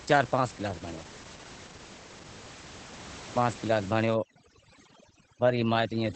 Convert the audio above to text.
چار پانس کلاس بھنڑیو، پانس کلاس بھنریو وری مائٹ ای